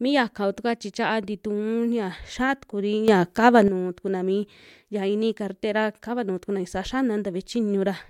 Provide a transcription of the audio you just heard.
miaka kutukua chichaa ntitu'un ya xia tukuri ya kava nuu tukuna mii, ya iin nii kartera kava nuu tukuna isa xian ta ve'e chiñu ra,